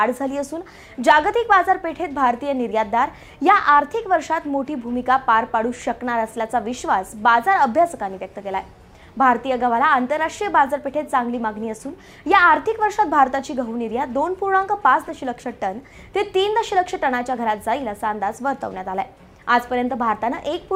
झाली असून जागतिक बाजारपेठेत भारतीय निर्यातदार या आर्थिक वर्षात मोठी भूमिका पार पाडू शकणार असल्याचा विश्वास बाजार अभ्यासकांनी व्यक्त केलाय भारतीय गव्हाला आंतरराष्ट्रीय बाजारपेठेत चांगली मागणी असून या आर्थिक वर्षात भारताची गहू निर्यात दोन पूर्णांक पाच दशलक्ष टन ते तीन दशलक्ष टनाच्या घरात जाईल असा अंदाज वर्तवण्यात आलाय आजपर्यंत भारतानं एक